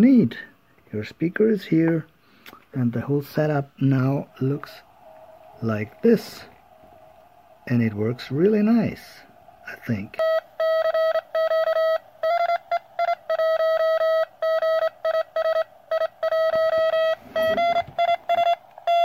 need your speaker is here and the whole setup now looks like this and it works really nice I think